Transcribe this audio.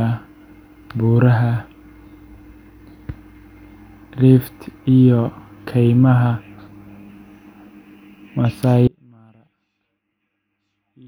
Buuraha Rift Valley iyo Kaymaha Amboseli,